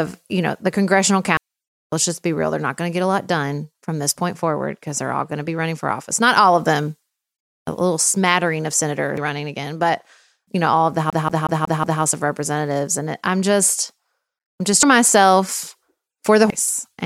of, you know, the congressional Let's just be real, they're not going to get a lot done from this point forward because they're all going to be running for office. Not all of them. A little smattering of senators running again, but you know, all of the House of Representatives and I'm just I'm just myself for the race